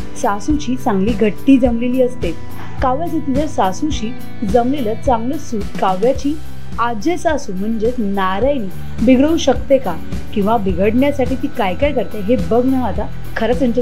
सासूची चांगली घट्टी जमलेली असते काव्याचे तिच्या सासूशी जमलेलं चांगलं सूट काव्याची आजे सासू म्हणजेच नारायणी बिघडवू शकते का किंवा बिघडण्यासाठी ती काय काय करते हे बघणं आता खरंच